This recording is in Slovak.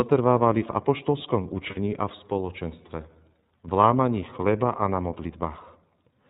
zotrvávali v apoštolskom učení a v spoločenstve, v lámaní chleba a na modlitbách.